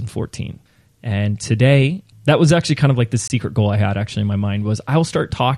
2014. And today that was actually kind of like the secret goal I had actually in my mind was I'll start talking